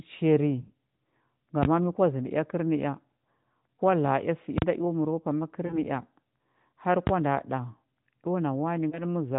chari ngama mya kwa zəndə ea kərnəea kwa la a ea sə inda eo məro pama kərnəea har kwa nda ɗa eo na wani məza